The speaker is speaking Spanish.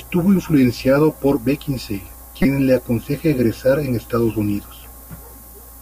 Estuvo influenciado por Beckinsale, quien le aconseja egresar en Estados Unidos.